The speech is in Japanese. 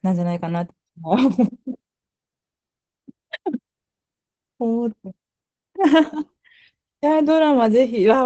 なんじゃないかなって思って。恋愛ドラマぜひ、わ、